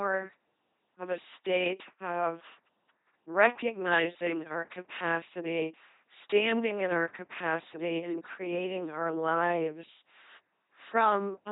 more of a state of recognizing our capacity, standing in our capacity, and creating our lives from a